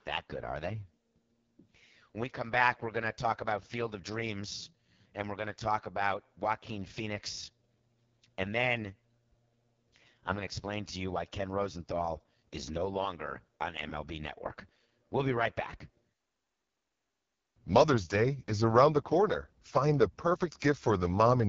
that good, are they? When we come back, we're going to talk about Field of Dreams and we're going to talk about Joaquin Phoenix. And then I'm going to explain to you why Ken Rosenthal is no longer on MLB Network. We'll be right back. Mother's Day is around the corner. Find the perfect gift for the mom in